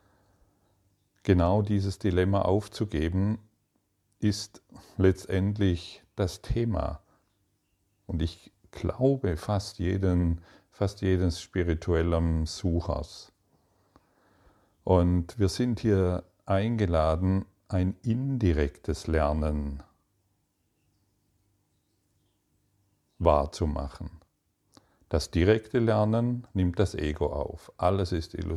genau dieses Dilemma aufzugeben, ist letztendlich das Thema. Und ich glaube fast jeden, fast jedes spirituellen Suchers. Und wir sind hier eingeladen, ein indirektes Lernen wahrzumachen. Das direkte Lernen nimmt das Ego auf. Alles ist